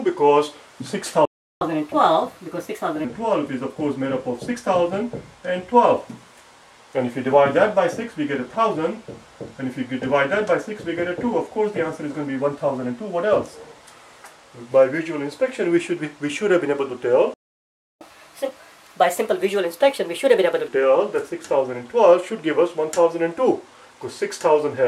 because 6012 because 6012 is of course made up of 6000 and 12. And if you divide that by 6, we get a 1,000. And if you divide that by 6, we get a 2. Of course, the answer is going to be 1,002. What else? By visual inspection, we should, be, we should have been able to tell. Sim by simple visual inspection, we should have been able to tell that 6,012 should give us 1,002. Because 6,000